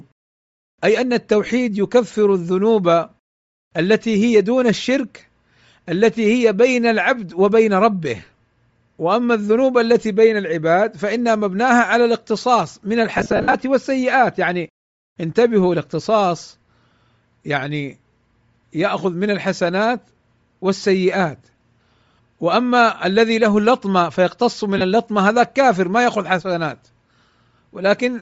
اي ان التوحيد يكفر الذنوب التي هي دون الشرك التي هي بين العبد وبين ربه واما الذنوب التي بين العباد فان مبناها على الاقتصاص من الحسنات والسيئات يعني انتبهوا الاقتصاص يعني ياخذ من الحسنات والسيئات واما الذي له اللطمه فيقتص من اللطمه هذا كافر ما ياخذ حسنات ولكن